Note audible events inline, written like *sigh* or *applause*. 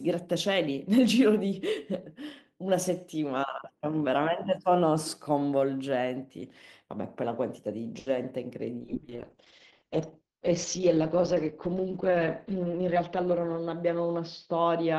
grattacieli *laughs* nel giro di una settimana. Veramente sono sconvolgenti. Vabbè, poi la quantità di gente è incredibile. E, e sì, è la cosa che comunque mm, in realtà loro non abbiano una storia